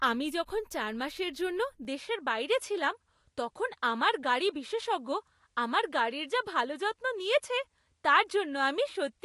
আমি যখন চার মাসের জন্য দেশের বাইরে ছিলাম তখন আমার গাড়ি বিশেষজ্ঞ আমার গাড়ির যা ভালো যত্ন নিয়েছে তার জন্য আমি সত্যি